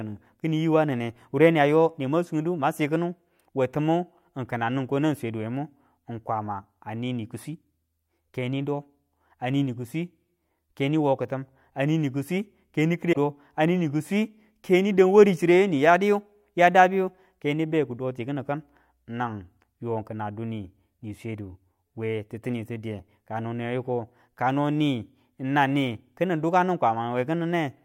kini yiwa nine, wureni yo nemwau sundi inwan si kini we timu kina nin ko anng swedu wemu, ng kwama a nini kiswi keni do a nini kiswi keni wo kitim a nini kiswi keni kire kido a nini kiswi keni, dang wari chireyu ni ya diyu keni be kido tikini kin. Nan yo kin a dui ni msweduwe titimitu diye kano newe yuko, kano ni nan ni kini du kana, kwama we kininne,